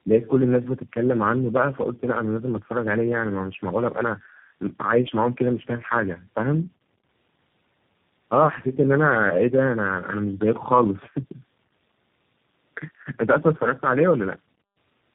لقيت كل الناس بتتكلم عنه بقى فقلت لا انا لازم اتفرج عليه يعني ما مش معقول ابقى انا م- عايش معاهم كده مش فاهم حاجة فاهم اه حسيت ان انا ايه ده انا انا مش زيكم خالص انت اصلا اتفرجت عليه ولا لا